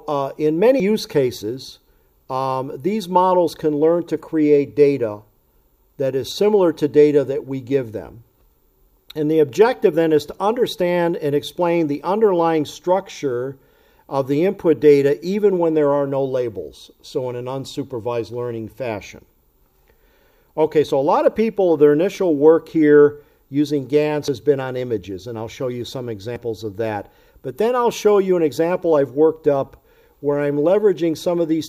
uh, in many use cases, um, these models can learn to create data that is similar to data that we give them. And the objective then is to understand and explain the underlying structure of the input data even when there are no labels, so in an unsupervised learning fashion. Okay, so a lot of people, their initial work here using GANs has been on images, and I'll show you some examples of that. But then I'll show you an example I've worked up where I'm leveraging some of these